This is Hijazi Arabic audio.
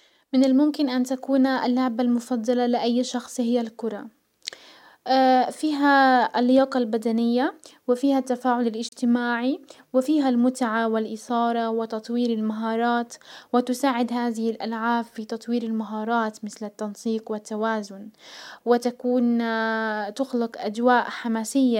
من الممكن ان تكون اللعبة المفضلة لاي شخص هي الكرة فيها اللياقة البدنية وفيها التفاعل الاجتماعي وفيها المتعة والاثارة وتطوير المهارات، وتساعد هزه الالعاب في تطوير المهارات مسل التنسيق توازن وتكون تخلق اجواء حماسية